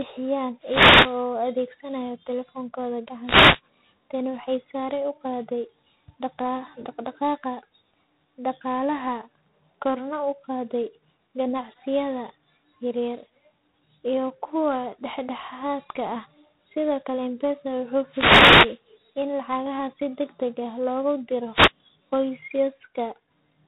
bixiyaan iyaga oo adeegsanaya taleefankooda gacanta. Tani waxay sare u qaaday dhaqdhaqaaqa dhaqaalaha, korna u qaadday ganacsiyada yaryar iyo kuwa dhexdhexaadka ah. Sidoo kale, M-Pesa wuxuu fududeeyay in lacagaha si degdeg ah loogu diro qoysaska